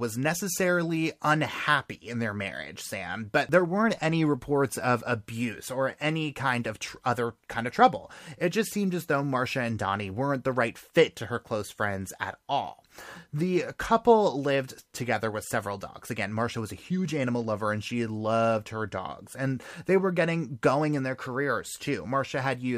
was necessarily unhappy in their marriage, Sam, but there weren't any reports of abuse or any kind of tr- other kind of trouble. It just seemed as though Marsha and Donnie weren't the right fit to her close friends at all. The couple lived together with several dogs. Again, Marsha was a huge animal lover and she loved her dogs. And they were getting going in their careers too. Marsha had used